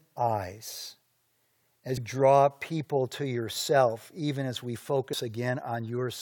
eyes as draw people to yourself, even as we focus again on your